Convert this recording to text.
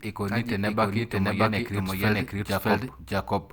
Kaji eikoni tenebaki emoyian e Creutzfeldt jakob?